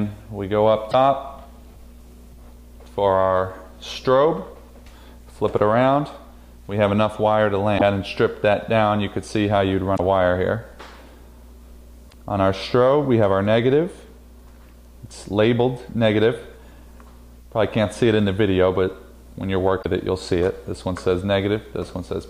we go up top for our strobe, flip it around. We have enough wire to land. hadn't stripped that down, you could see how you'd run of wire here. On our strobe, we have our negative. It's labeled negative. Probably can't see it in the video, but when you're working with it, you'll see it. This one says negative, this one says